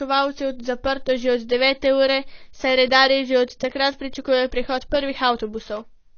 obiskovalce zaprto že od devete ure, saj redarji že od takrat pričakujejo prihod prvih avtobusov.